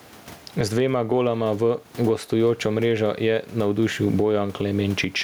Z dvema goloma v gostujočo mrežo je navdušil Bojan Klemenčič.